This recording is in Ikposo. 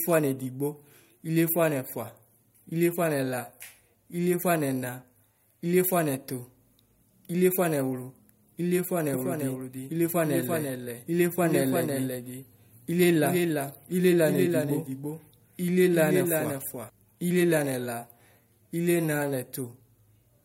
nɛdigbo, iliefua nɛfʋa, iliefua nɛla, iliefua nɛna, iliefua nɛtʋ, iliefua nɛwlʋ, iliefua nɛwlʋdi, iliefua nɛlɛ, iliefua nɛlɛdi, iliela, iliela nɛdi, iliela nɛfʋa, iliela nɛne iliela nɛtʋ,